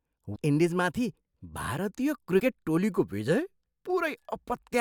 इन्डिजमाथि भारतीय क्रिकेट टोलीको विजय पुरै अपत्यारिलो